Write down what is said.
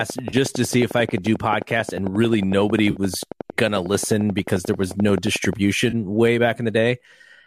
just to see if I could do podcasts and really nobody was going to listen because there was no distribution way back in the day,